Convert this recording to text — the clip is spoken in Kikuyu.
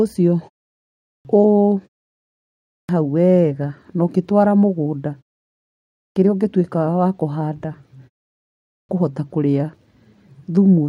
ũcio ũũ hau wega no gĩtwara mũgũnda kĩrĩa ũngĩtuĩka wa kũhanda nĩgĩkũhota kũrĩa thumu